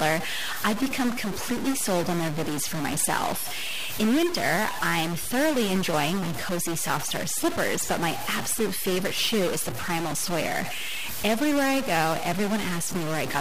I've become completely sold on their goodies for myself. In winter, I'm thoroughly enjoying my cozy Softstar slippers, but my absolute favorite shoe is the Primal Sawyer. Everywhere I go, everyone asks me where I got